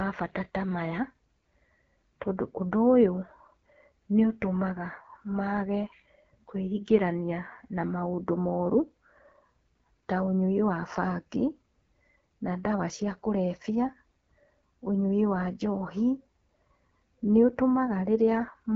bata ta maya, nĩ tondũ ũndũ ũyũ nĩ ũtũmaga mage kwĩingĩrania na maũndũ moru, ta ũnyui wa bangi na ndawa cia kũrebia, ũnyui wa njohi nĩũtũmaga rĩrĩa